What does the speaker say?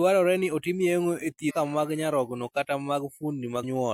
Dwarore ni otim yeng'o e thiedho kaka mag nyarogno kata mag fuondni mag nyuol.